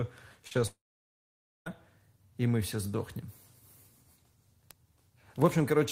сейчас и мы все сдохнем. В общем, короче,